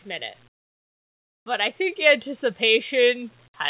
minute. But I think anticipation